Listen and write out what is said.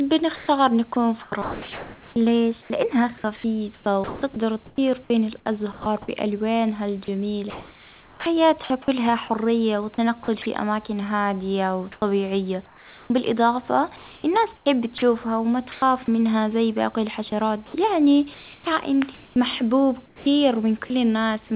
نحب نشوف كيف أنها حياتها منظمة وخدمتها كيف سرب وكيف أنها تضيف